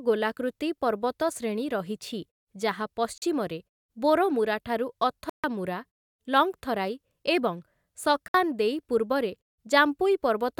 ଅର୍ଦ୍ଧଗୋଲାକୃତି ପର୍ବତଶ୍ରେଣୀ ରହିଛି, ଯାହା ପଶ୍ଚିମରେ ବୋରୋମୁରାଠାରୁ ଅଥରାମୁରା, ଲଙ୍ଗ୍‌ଥରାଇ ଏବଂ ସଖାନ୍ ଦେଇ ପୂର୍ବରେ ଜାମ୍ପୁଇ ପର୍ବତମାଳା